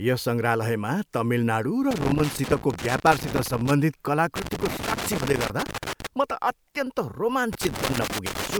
यस सङ्ग्रहालयमा तमिलनाडू र रोमनसितको व्यापारसित सम्बन्धित कलाकृतिको साक्षी हुँदैगर्दा म त अत्यन्त रोमाञ्चित बन्न पुगेको